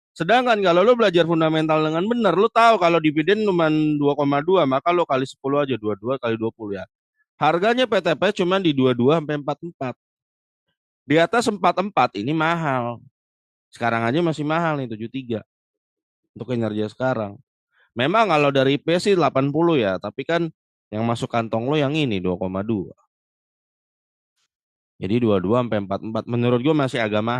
Sedangkan kalau lo belajar fundamental dengan benar, lo tahu kalau dividen cuma 2,2, maka lo kali 10 aja 22 kali 20 ya. Harganya PTP cuma di 22 sampai 44. Di atas 44 ini mahal. Sekarang aja masih mahal nih 73. Untuk kinerja sekarang. Memang kalau dari IP sih 80 ya, tapi kan yang masuk kantong lo yang ini 2,2. Jadi 22 sampai 44 menurut gua masih agak